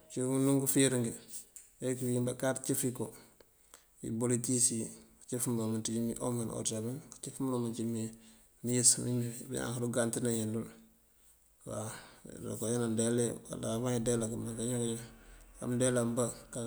uncí unú ngëëfirëngi leengi këwín bakáaţ cëf iko dí ibol ngëëtíis yi, këëcëf mul ţí omo o odësabel, këëcëf mul ţí mí mëëyës wím mee bañaan kadu gantëna iñan dël. Ruka já nandeela anáwume indeela amëëndee ambá mëëŋal bá pëñaw